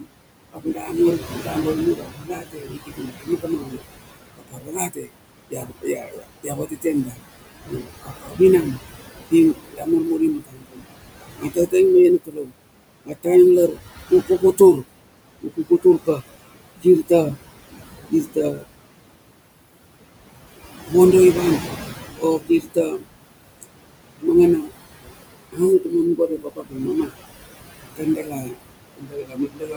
ambar mur ararate ikiti da tama tama ono ap ararate ia vateteen da ma vinan ino da murmuri ma taem kondi, atataing maie na kalou. Ataem lar uku kutur, u kukutur ka kirta vondo ivan o kirta mangana an utuma mungo ri papa emama, tar da lar mep dala